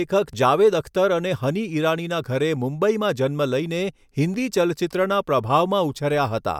લેખક જાવેદ અખ્તર અને હની ઈરાનીના ઘરે મુંબઈમાં જન્મ લઈને હિન્દી ચલચિત્રના પ્રભાવમાં ઉછર્યા હતાં.